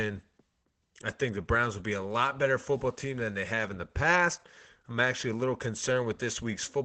I think the Browns will be a lot better football team than they have in the past. I'm actually a little concerned with this week's football